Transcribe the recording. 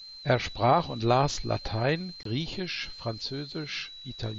Er sprach und las Latein, Griechisch, Französisch,